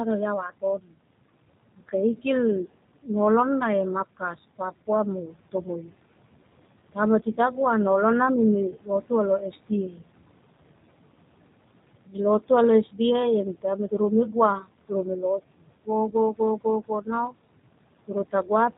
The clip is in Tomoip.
au ya vatono ok i kil nolo na hap kas papua mo tomoipitim anga tita gua nolo ma min me lotu alo sda em tim anga toro me gua toro me lotu go go go nau toro ta gua